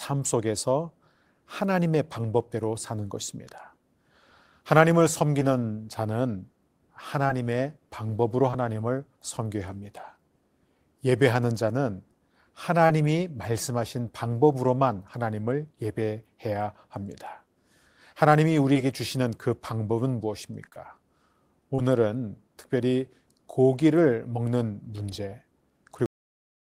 삶 속에서 하나님의 방법대로 사는 것입니다. 하나님을 섬기는 자는 하나님의 방법으로 하나님을 섬겨야 합니다. 예배하는 자는 하나님이 말씀하신 방법으로만 하나님을 예배해야 합니다. 하나님이 우리에게 주시는 그 방법은 무엇입니까? 오늘은 특별히 고기를 먹는 문제, 그리고